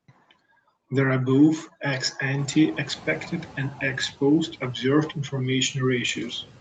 There are both ex ante expected and ex post observed information ratios.